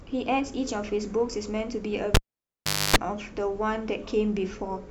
he adds each of his books is meant to be a of the one that came before